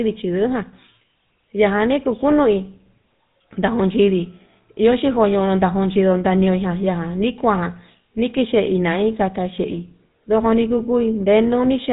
ndichi nduján ñaján niku kunui najunchidi iho chijoño ndakuchi ñon ta'a, ñoña'a niko'o kuan nikechi nika itá ndaxhei ndoko nikukui enuni